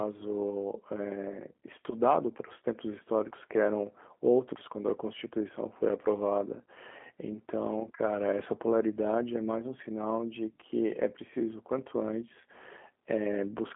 caso, eh, estudado para os tempos históricos que eram outros quando a Constituição foi aprovada. Então, cara, essa polaridade é mais um sinal de que é preciso, quanto antes, eh, buscar